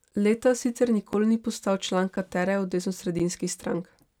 Letta sicer nikoli ni postal član katere od desnosredinskih strank.